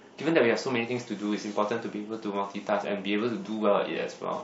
even that we have so many things to do is important to be able to multitask and be able to do well yes well